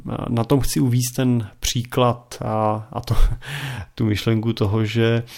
eh, na tom chci uvíct ten příklad a, a to, tu myšlenku toho, že